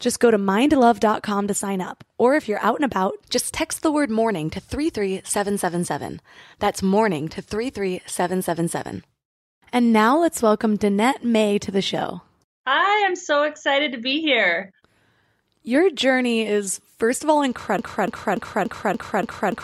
Just go to mindlove.com to sign up. Or if you're out and about, just text the word morning to 33777. That's morning to 33777. And now let's welcome Danette May to the show. Hi, I'm so excited to be here. Your journey is, first of all, incredible,